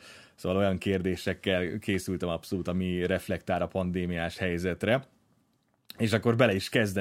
szóval olyan kérdésekkel készültem abszolút, ami reflektál a pandémiás helyzetre. És akkor bele is kezdenék,